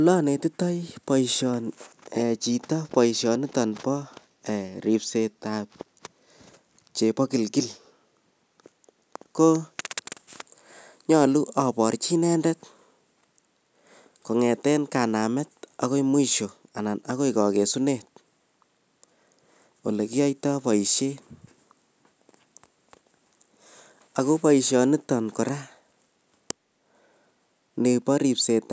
olonetitoi boishoni ,um eeh um chito boishoniton bo ribseetab chebokilgil, ko nyolu oborchi inedet kongeten kanamet agoi mwisho anan ago kogesunet elekiyoitoo boishet, ago boishoniton kora nebo ribseet